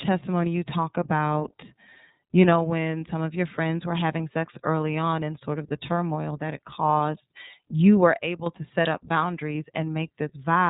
testimony you talk about you know, when some of your friends were having sex early on and sort of the turmoil that it caused, you were able to set up boundaries and make this vow.